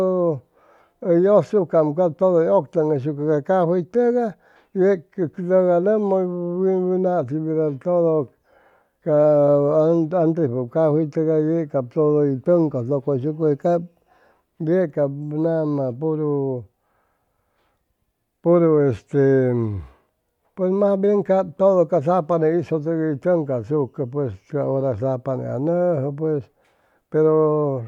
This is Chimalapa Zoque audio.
hʉy yʉsucam cap todo hʉy ʉctʉŋʉyshucʉ ca cafey tʉgay yeg tʉk anʉmʉ natiu verda todo ca antes cafey tʉgay yeg cap todo hʉy tʉŋcʉtʉcʉyshucʉ ye cap nama puru puru este mas bien cap todo ca sapane hizʉtʉgay tʉncasucʉ ca hʉra sapane anʉjʉ pues pero